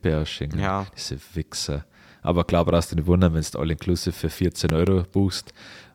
ausschenken. Ja. Diese Wichser. Aber klar brauchst du nicht wundern, wenn du All-Inclusive für 14 Euro buchst